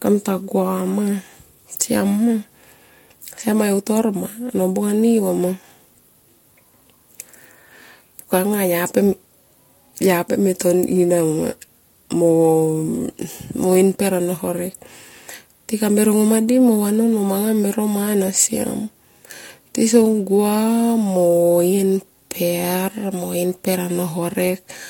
Kem ta gua ma, siam ma e utor ma nobung ani neva ma. Pukanga yape me toni nama mo in per ano horek tikabe me ringomadi mo vanon mo manga me ro mana siam tison gua mo in mper mo in mper ano horek.